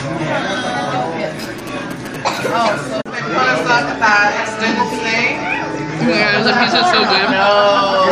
talk about students' thing? Yeah, the pizza's so good. No.